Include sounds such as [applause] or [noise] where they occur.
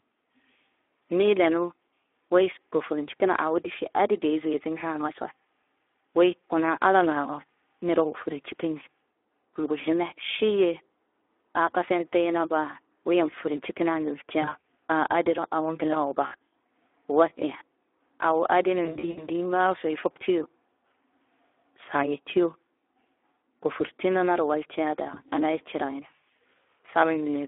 niyi lenuwu [unintelligible] awo difi adi geyi zirdimina ngaso, wuyi kuna Allah laaro niro ngofurcikin gullimia ši- ye a katen teyena baa wu- ye ngofurcikina gulca aa adiro awo nglawo baa. Wote awo adi nondi yindi ngaasoyi foktuyo, samitiyo, gofurtinaro walciya daa Allahayi cirayi. [noise]